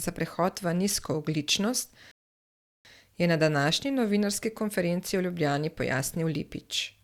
za prehod v nizkoogljičnost, je na današnji novinarski konferenci v Ljubljani pojasnil Lipič.